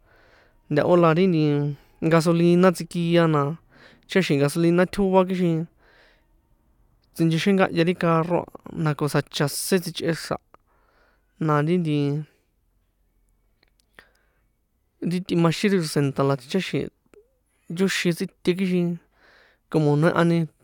ntahó la ri nti gasolina tsikia na ticháxi̱n gasolina tjóá kixin tsinchexenkahya ri carro a, na ko tsjacha sé sichꞌe xra̱, na ri nti ri tꞌimaxin ri xro̱senta la ticháxi̱n yóxin tsꞌite kixin como noehani